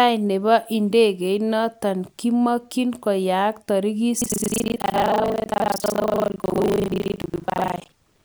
nebo ndegeit noton kimokyin koyaak torikit 8 arawetab sokol kowendi Dubai